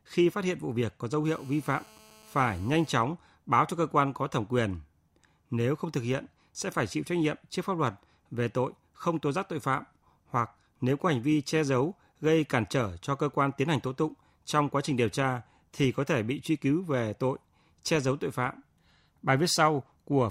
khi phát hiện vụ việc có dấu hiệu vi phạm phải nhanh chóng báo cho cơ quan có thẩm quyền. Nếu không thực hiện sẽ phải chịu trách nhiệm trước pháp luật về tội không tố giác tội phạm hoặc nếu có hành vi che giấu gây cản trở cho cơ quan tiến hành tố tụng trong quá trình điều tra thì có thể bị truy cứu về tội che giấu tội phạm. Bài viết sau của